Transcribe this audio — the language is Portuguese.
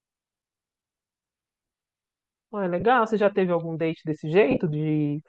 Ah, é legal. Você já teve algum date desse jeito? De